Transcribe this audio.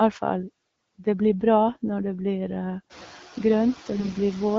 iallfall, det blir bra når det blir grønt, og det blir vår.